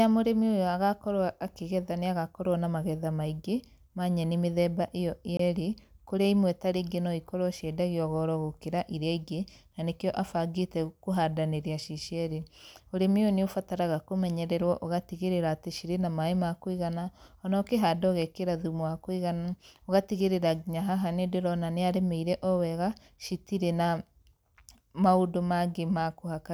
mũrĩmi ũyũ agakorwo akĩgetha nĩ agakorwo na magetha maingĩ, ma nyeni mĩthemba ĩyo yerĩ. Kũrĩ imwe ta rĩngĩ no ikorwo ciendagio goro gũkĩra irĩa ingĩ, na nĩkĩo abangĩte kũhandanĩria ci cierĩ. Ũrĩmi ũyũ nĩ ũbataraga kũmenyererwo ũgatigĩrĩra atĩ cĩrĩ na maĩ ma kũigana, ona ũkihanda ũgekĩra thumu wa kũigana. Ũgatigĩrĩra ginya haha nĩ ndĩrona nĩ arĩmĩire o wega, citirĩ na, maũndũ mangĩ ma kũhaka